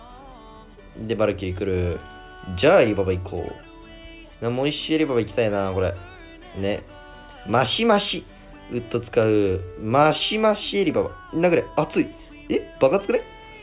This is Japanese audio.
ンで、バルキリー来る。じゃあ、エリババ行こう。もう一周エリババ行きたいな、これ。ね。マシマシ。ウッド使う。マシマシエリババ。流れ、熱い。えバカつくね